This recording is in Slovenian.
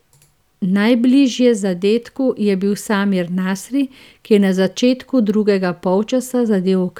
Najbližje zadetku je bil Samir Nasri, ki je na začetku drugega polčasa zadel